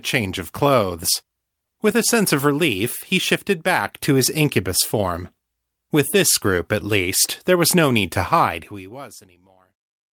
change of clothes. With a sense of relief, he shifted back to his incubus form. With this group, at least, there was no need to hide who he was anymore.